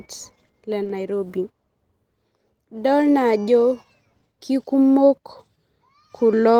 le nairobi idol naa ajo kekumok kulo